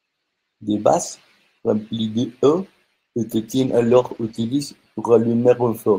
Des vases remplis d'eau étaient alors utilisés pour allumer un feu.